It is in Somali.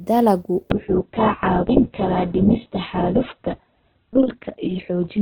Dalaggu wuxuu kaa caawin karaa dhimista xaalufka dhulka iyo xoojinta